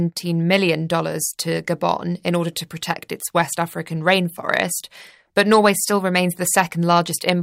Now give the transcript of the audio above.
million to Gabon in order to protect its West African rainforest. But Norway still remains the second largest